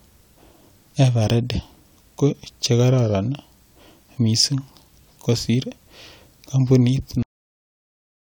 everready ko chekororon mising' kosir kampunit